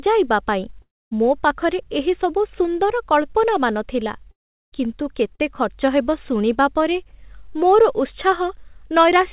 ସଜାଇବା ପାଇଁ ମୋ ପାଖରେ ଏହିସବୁ ସୁନ୍ଦର କଳ୍ପନାମାନ ଥିଲା, କିନ୍ତୁ କେତେ ଖର୍ଚ୍ଚ ହେବ ଶୁଣିବା ପରେ, ମୋର ଉତ୍ସାହ ନୈରାଶ୍ୟରେ